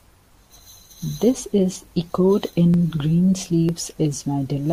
This is echoed in 'Greensleeves is my delight'